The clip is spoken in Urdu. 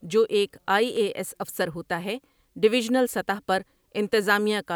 جو ایک آئی اے ایس افسر ہوتا ہے ڈویژنل سطح پر انتظامیہ کا